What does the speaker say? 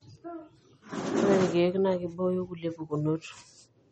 ore ilkeek na kiboyo kulie pukunot.